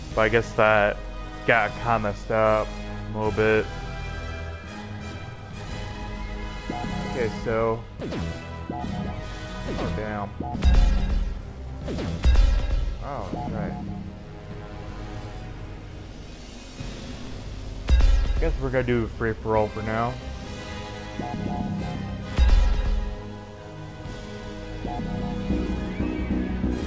but I guess that got kind of messed up a little bit. Okay, so... Oh, damn. Oh, right. guess we're gonna do a free-for-all for now.